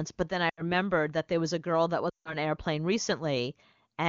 but then I remembered that there was a girl that was an airplane recently